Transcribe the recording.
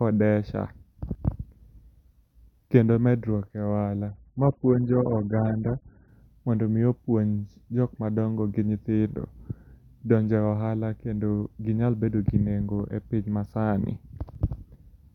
kikodesha kendo medruok e ohala. Ma puonjpo oganda mondo mi opuonj jok madongo gi nyithindo donjo e ohala kendo ginyal bedo gi nendo epiny masana